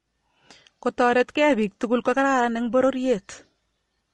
kotoretkei bik tugul ko kararan eng pororiet